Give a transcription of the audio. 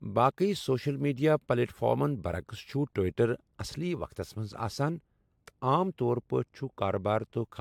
باقی social media پلیٹ فارمَن برعکس چھُ ٹوئٹر اَصلی وقتس منٛز آسان تہٕ عام طور پٲٹھۍ چھُ کارٕبار تہٕ